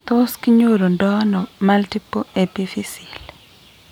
Tos kinyoru ndo ano multiple epiphyseal ?